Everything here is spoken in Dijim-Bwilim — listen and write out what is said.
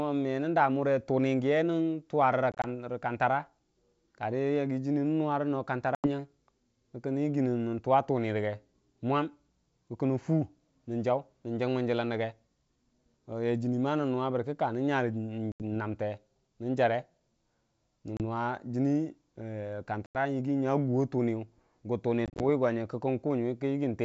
me nən tuni giye nən tuwa rə rə kantara karə yaggi jini nən nuwa no kantara nən tuwa tuni rəge mwam kə kənən guu nən jiggəm jələn rəge yai jini ma nən nuwa bərəkə ka nən nyarə namte nən jarə nən nuwa jini yiggi nya guwa tuniyʊ gujuni tʊwi kə kən kʊ nyuwi kə kən yiggi tə